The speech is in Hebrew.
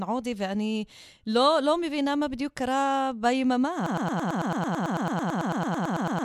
עודי, ואני לא, לא מבינה מה בדיוק קרה ביממה